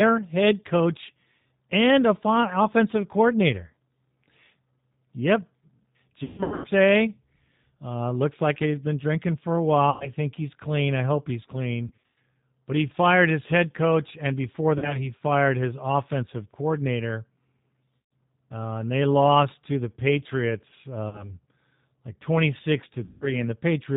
head coach and a fo- offensive coordinator. Yep, Jim Irsay uh, looks like he's been drinking for a while. think he's clean. I hope he's clean. But he fired his head coach, and before fired his offensive coordinator. Uh, and they lost to the Patriots um, like 26 to And the Patriots